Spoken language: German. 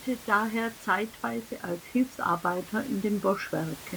daher zeitweise als Hilfsarbeiter in den Bosch-Werken.